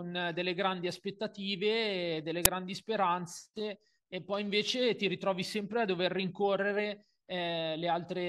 con delle grandi aspettative, delle grandi speranze, e poi invece ti ritrovi sempre a dover rincorrere eh, le altre,